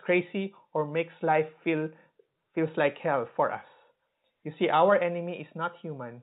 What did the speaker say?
crazy or makes life feel feels like hell for us. You see, our enemy is not human.